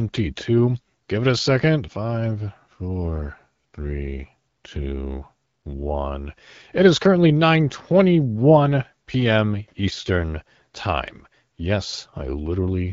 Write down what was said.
Give it a second. Five, four, three, two, one. It is currently 9.21 p.m. Eastern Time. Yes, I literally